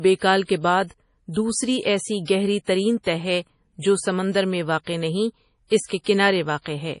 بیکال کے بعد دوسری ایسی گہری ترین تہہ ہے جو سمندر میں واقع نہیں اس کے کنارے واقع ہے ۔